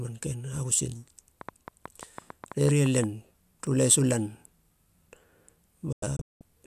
marken habus eni; rerie len turu lahisu lan ba